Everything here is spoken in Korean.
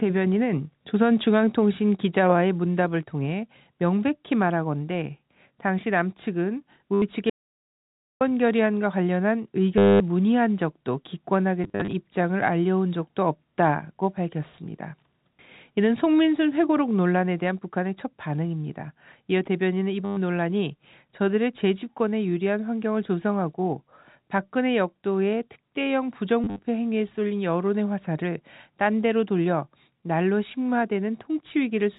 대변인은 조선중앙통신 기자와의 문답을 통해 명백히 말하건대 당시 남측은 우리 측에 인권 결의안과 관련한 의견을 문의한 적도 기권하겠다는 입장을 알려온 적도 없다고 밝혔습니다. 이는 송민순 회고록 논란에 대한 북한의 첫 반응입니다. 이어 대변인은 이번 논란이 저들의 재집권에 유리한 환경을 조성하고 박근혜 역도의 특대형 부정부패 행위에 쏠린 여론의 화살을 딴 데로 돌려 날로 심화되는 통치 위기를